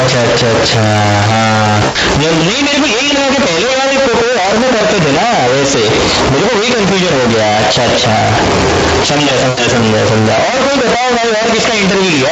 अच्छा अच्छा हाँ न- नहीं मेरे को यही लगा कि पहले यार को, कोई और में करते थे ना वैसे मेरे को वही कन्फ्यूजन हो गया अच्छा अच्छा समझा समझा समझा समझा और कोई बताओ भाई और किसका इंटरव्यू लिया